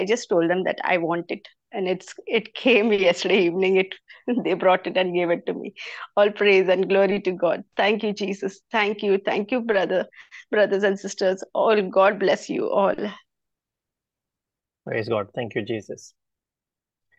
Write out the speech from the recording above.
just told them that I want it and it's it came yesterday evening it they brought it and gave it to me all praise and glory to god thank you jesus thank you thank you brother brothers and sisters all god bless you all praise god thank you jesus